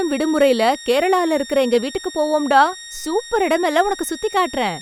விடுமுறைல கேரளால இருக்கற எங்க வீட்டுக்கு போவோம்டா... சூப்பர் எடமெல்லாம் உனக்கு சுத்திக் காட்டறேன்.